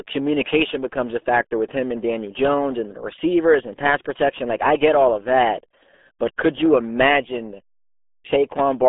communication becomes a factor with him and Daniel Jones and the receivers and pass protection. Like I get all of that, but could you imagine Saquon